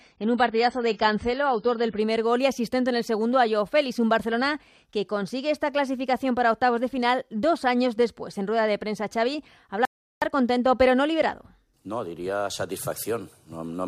en un partidazo de Cancelo, autor del primer gol y asistente en el segundo a Joao Félix, un Barcelona que consigue esta clasificación para octavos de final dos años después. En rueda de prensa Xavi hablaba estar contento pero no liberado. No, diría satisfacción. no